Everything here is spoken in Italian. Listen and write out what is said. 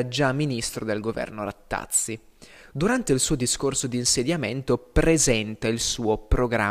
già ministro del governo Rattazzi durante il suo discorso di insediamento presenta il suo programma